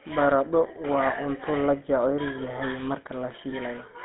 Baradho waa cunto la jecel yahay marka la shiilayo.